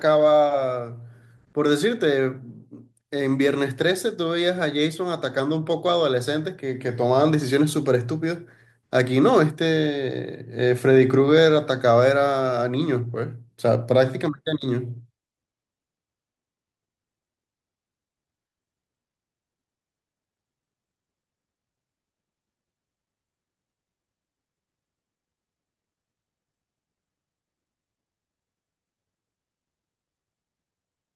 atacaba, por decirte, en Viernes 13 tú veías a Jason atacando un poco a adolescentes que, que tomaban decisiones súper estúpidas. Aquí no, este eh, Freddy Krueger atacaba era a niños, pues, o sea, prácticamente a niños.